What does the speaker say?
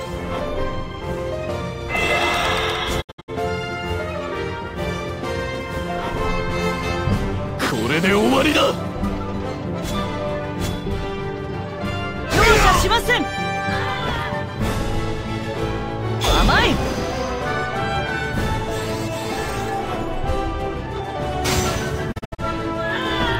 これで終わりだしません甘い